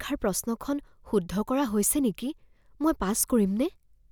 প্ৰশ্নখন শুদ্ধ কৰা হৈছে নেকি? মই পাছ কৰিমনে?